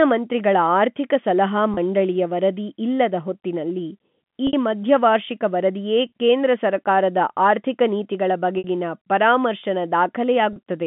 ಪ್ರಧಾನಮಂತ್ರಿಗಳ ಆರ್ಥಿಕ ಸಲಹಾ ಮಂಡಳಿಯ ವರದಿ ಇಲ್ಲದ ಹೊತ್ತಿನಲ್ಲಿ ಮಧ್ಯವಾರ್ಷಿಕ ವರದಿಯೇ ಕೇಂದ್ರ ಸರಕಾರದ ಆರ್ಥಿಕ ನೀತಿಗಳ ಬಗೆಗಿನ ಪರಾಮರ್ಶನ ದಾಖಲೆಯಾಗುತ್ತದೆ.